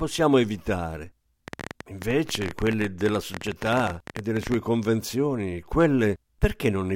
possiamo evitare. Invece, quelle della società e delle sue convenzioni, quelle perché non